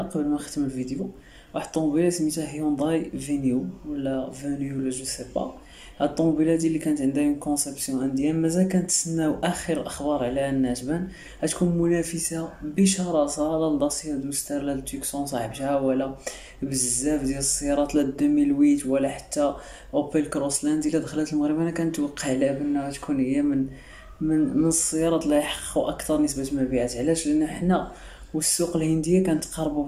قبل ما نختم الفيديو واحد الطوموبيله سميتها هيونداي فينيو ولا فينيو ولا جو سي با هاد الطوموبيلات اللي كانت عندها اون كونسيبسيون انديان مازال كنتسناو اخر الاخبار عليها بان غتكون منافسه بشراسه لا لداسيا دوستر لا التوكسون صاحبتها ولا بزاف ديال السيارات لا 2008 ولا حتى اوبل لاند الا دخلت المغرب انا كنتوقع عليها بانها غتكون هي من من من السيارات اللي يحققوا اكثر نسبه مبيعات علاش لان حنا والسوق الهنديه قربوا